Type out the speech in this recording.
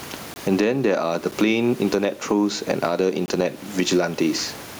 and then there are the plain internet trolls and other internet vigilantes